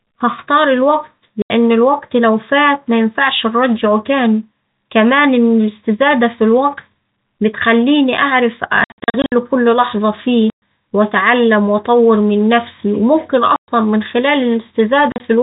هختار الوقت لإن الوقت لو فات مينفعش نرجعه تاني. كمان إن الاستزادة في الوقت بتخليني أعرف أس أستغل كل لحظة فيه وأتعلم وأطور من نفسي. ممكن أصلا من خلال الاستزادة في